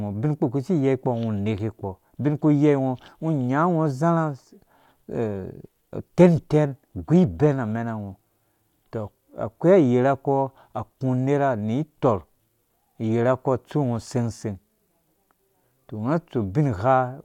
ubin kpurkpi kusi iye ikpɔ ungo uneka ukpɔ ubin ku uyei ungo ungo inyapɔ ungo uzarha utɛn itɛn ugu ibɛn amenango tɔ akoi ayerha kɔ aku unera ni itɔɔrh ayɛrha kɔɔ atsu ungo useng useng tɔ unga atsu ubinghamɛn